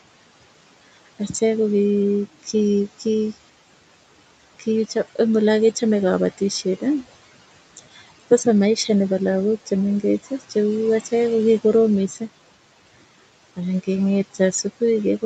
Achek kokii ki ing oloo kechame kapatisheti, sasa maisha nepo lagook chemengechi cheu acheki ko kikorom missing, aya ngeng'etie asubuhi